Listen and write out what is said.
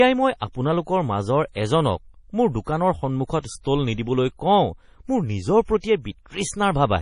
মই আপোনালোকৰ মাজৰ এজনক মোৰ দোকানৰ সন্মুখত ষ্টল নিদিবলৈ কওঁ, মোৰ নিজৰ প্ৰতিয়েই বিতৃষ্ণাৰ ভাৱ